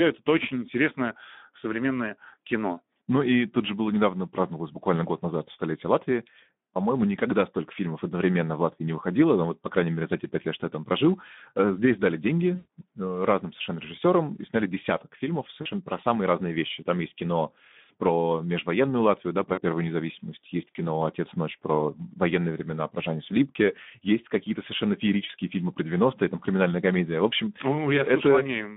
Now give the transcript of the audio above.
Это очень интересное современное кино. Ну и тут же было недавно, праздновалось буквально год назад столетие Латвии, по-моему, никогда столько фильмов одновременно в Латвии не выходило, там, вот, по крайней мере, за те пять лет, что я там прожил. Э, здесь дали деньги э, разным совершенно режиссерам и сняли десяток фильмов совершенно про самые разные вещи. Там есть кино про межвоенную Латвию, да, про первую независимость, есть кино «Отец ночь» про военные времена, про Жанни Сулипке. есть какие-то совершенно феерические фильмы про 90-е, там криминальная комедия. В общем, О, ну, я слышал это... о ней.